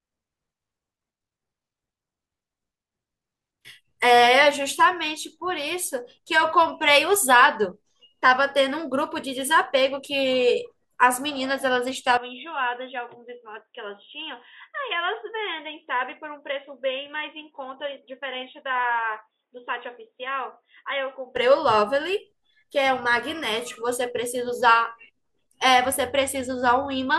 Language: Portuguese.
É justamente por isso que eu comprei usado. Tava tendo um grupo de desapego que as meninas elas estavam enjoadas de alguns esmaltes que elas tinham. Aí elas vendem, sabe, por um preço bem mais em conta, diferente da do site oficial. Aí eu comprei o Lovely, que é um magnético. Você precisa usar, é, você precisa usar um ímã